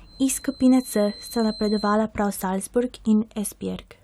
Iz skupine C sta napredovala prav Salzburg in Esbjerg.